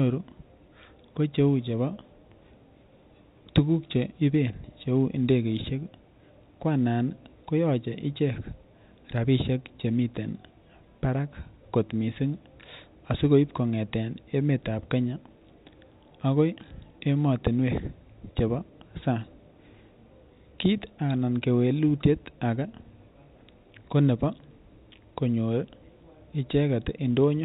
ko cheu chebo tukuk chen ibe cheu ndegeishek kwa anan koyochei ichek rapishek chemiten barak kot mising' asikobit kong'eten emetab Kenya akoi emotinwek chebo sang' kit anan kewelutiet age ko nebo konyoru icheget ndinyo